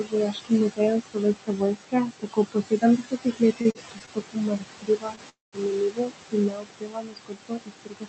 z Vojaškim muzejem Slovenske vojske tako po sedemdesetih letih postopoma razkriva zanimivo in neobdelano zgodbo iz druge svetovne